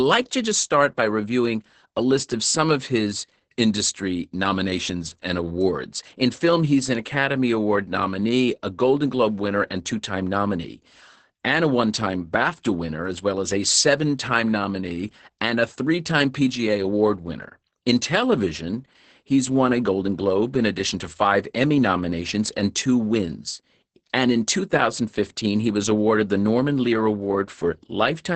like to just start by reviewing a list of some of his industry nominations and awards. In film, he's an Academy Award nominee, a Golden Globe winner, and two time nominee, and a one time BAFTA winner, as well as a seven time nominee and a three time PGA Award winner. In television, He's won a Golden Globe in addition to five Emmy nominations and two wins. And in 2015, he was awarded the Norman Lear Award for Lifetime